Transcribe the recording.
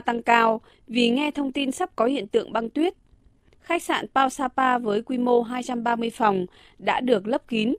tăng cao vì nghe thông tin sắp có hiện tượng băng tuyết. Khách sạn Pao Sapa với quy mô 230 phòng đã được lấp kín,